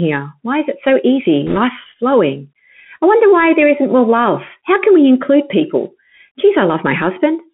here. Why is it so easy? Life's flowing. I wonder why there isn't more love. How can we include people? Geez, I love my husband.